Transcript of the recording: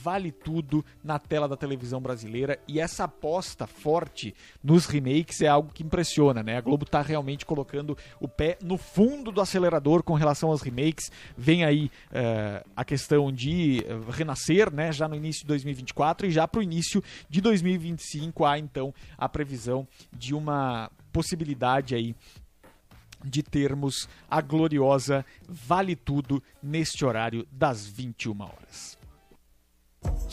Vale Tudo na tela da televisão brasileira e essa aposta forte nos remakes é algo que impressiona, né? A Globo está realmente colocando o pé no fundo do acelerador com relação aos remakes. Vem aí uh, a questão de eh, renascer, né? Já no início de 2024 e já para o início de 2025 há então a previsão de uma possibilidade aí de termos a gloriosa Vale Tudo neste horário das 21 horas.